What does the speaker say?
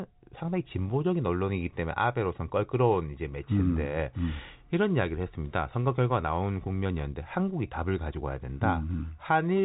상당히 진보적인 언론이기 때문에 아베로선 껄끄러운 이제 매체인데 음, 음, 음. 이런 이야기를 했습니다. 선거 결과 나온 국면이었는데 한국이 답을 가지고 와야 된다. 음, 음. 한일